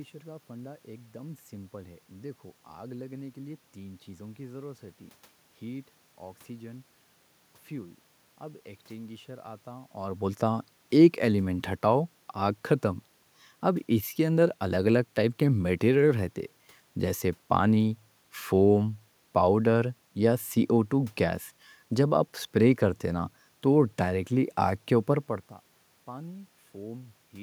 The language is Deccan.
کا فنڈا ایک دم سمپل ہے۔ دیکھو آگ لگنے کے لیے تین چیزوں کی ضرورت ہوتی: ہیٹ، آکسیجن، فیول۔ اب ایکسٹنگِشَر آتا اور بولتا: ایک ایلیمنٹ ہٹاؤ، آگ ختم۔ اب اس کے اندر الگ الگ ٹائپ کے میٹیریل رہتے، جیسے پانی، فوم، پاوڈر یا سی او ٹو گیس۔ جب آپ اسپرے کرتے نا، تو وہ ڈائریکٹلی آگ کے اوپر پڑتا۔ پانی، فوم